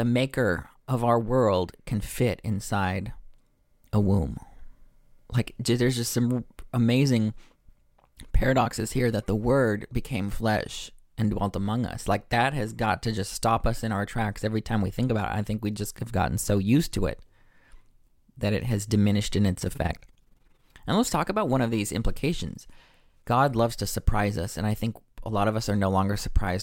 maker of our world can fit inside a womb. Like, there's just some amazing paradox is here that the word became flesh and dwelt among us. Like that has got to just stop us in our tracks every time we think about it. I think we just have gotten so used to it that it has diminished in its effect. And let's talk about one of these implications. God loves to surprise us, and I think a lot of us are no longer surprised